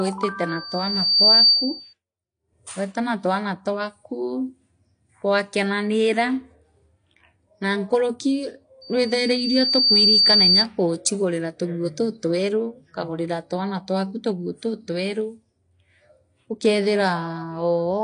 nuugwitite naa twana twaku weeta na twana twaku bwakenaanira naa nkuruki nwithaira irio tukwiiriaka guchigurira nya tuguu tutweru ukagurira twana twaku tuguu tutweta ukethira oo